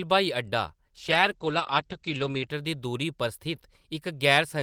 ब्हाई अड्डा शैह्‌र कोला अट्ठ किलोमीटर दी दूरी पर स्थित इक